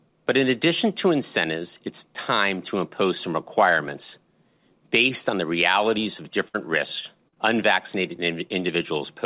But in addition to incentives, it's time to impose some requirements based on the realities of different risks unvaccinated individuals